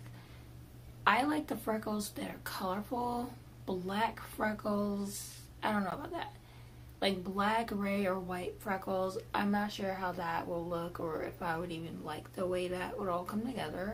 I like the freckles that are colorful. Black freckles, I don't know about that. Like black, gray, or white freckles. I'm not sure how that will look or if I would even like the way that would all come together.